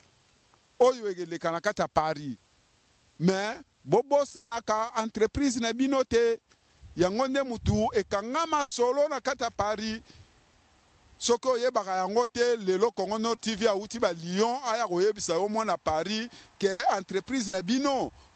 oyo na Paris. paris me entreprise na te yango nde mutu ekangama solo na paris soki yango lelo congo nord tv ba Lyon. aya koyebisa yo mwana paris ke entreprise na